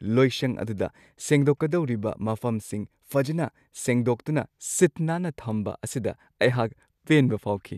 ꯂꯣꯏꯁꯪ ꯑꯗꯨꯗ ꯁꯦꯡꯗꯣꯛꯀꯗꯧꯔꯤꯕ ꯃꯐꯝꯁꯤꯡ ꯐꯖꯅ ꯁꯦꯡꯗꯣꯛꯇꯨꯅ ꯁꯤꯠ ꯅꯥꯟꯅ ꯊꯝꯕ ꯑꯁꯤꯗ ꯑꯩꯍꯥꯛ ꯄꯦꯟꯕ ꯐꯥꯎꯈꯤ